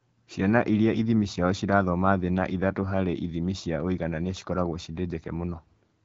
Ciana iria ithimi ciao cirathoma thĩ na ithatũ harĩ ithimi cia ũiganania cikoragwo cirĩ njeke mũno